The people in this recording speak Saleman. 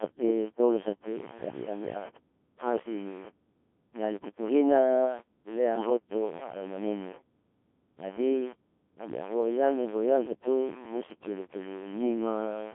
jadi amoia harus si laalipupurina lean rotun alamanimi jadi amei amoiham tutumusti kilukilu nima